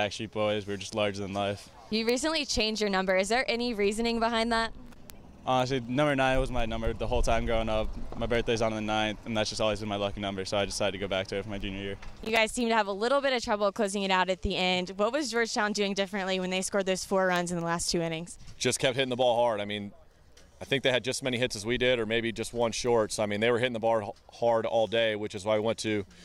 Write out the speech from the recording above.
Backstreet Boys. We are just larger than life. You recently changed your number. Is there any reasoning behind that? honestly, number nine was my number the whole time growing up. My birthday's on the ninth, and that's just always been my lucky number, so I decided to go back to it for my junior year. You guys seem to have a little bit of trouble closing it out at the end. What was Georgetown doing differently when they scored those four runs in the last two innings? Just kept hitting the ball hard. I mean, I think they had just as many hits as we did, or maybe just one short. So I mean, they were hitting the ball hard all day, which is why we went to,